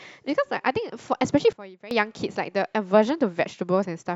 because like I think for especially for very young kids like the version of vegetables is stuff